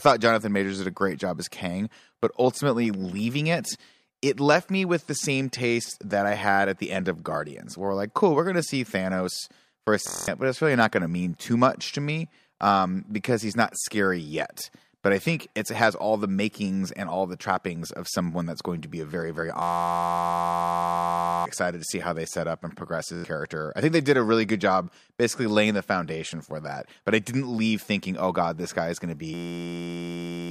thought Jonathan Majors did a great job as Kang, but ultimately leaving it, it left me with the same taste that I had at the end of Guardians, where we're like, cool, we're gonna see Thanos for a second, but it's really not gonna mean too much to me um, because he's not scary yet but I think it has all the makings and all the trappings of someone that's going to be a very, very ominous excited to see how they set up and progress his character. I think they did a really good job basically laying the foundation for that. But I didn't leave thinking, oh God, this guy is going to be